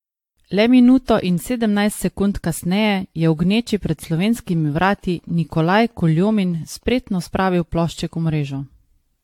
Le minuto in sedemnajst sekund kasneje je v gneči pred slovenskimi vrati Nikolaj Kuljomin spretno spravil plošček v mrežo.